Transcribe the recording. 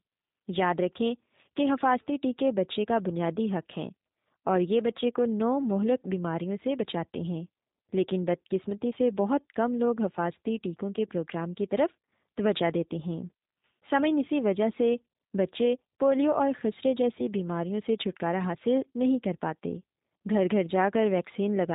یاد رکھیں کہ حفاظتی ٹیکے بچے کا بنیادی حق ہیں اور یہ بچے کو نو مہلک بیماریوں سے بچاتے ہیں لیکن بدقسمتی سے بہت کم لوگ حفاظتی ٹیکوں کے پروگرام کی طرف توجہ دیتے ہیں سمند نسی وجہ سے بچے پولیو اور خسرے جیسی بیماریوں سے چھٹکارا حاصل نہیں کر پاتے گھر گھر جا کر ویکسین لگانے